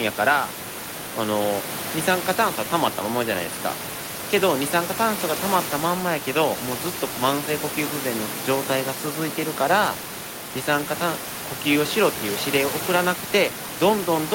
やから、あの、二酸化炭素は溜まったままじゃないですか。けど、二酸化炭素が溜まったまんまやけど、もうずっと慢性呼吸不全の状態が続いてるから、二酸化炭、呼吸をしろっていう指令を送らなくて、どんどん